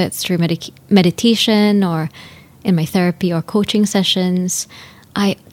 it's through meditation or in my therapy or coaching sessions. I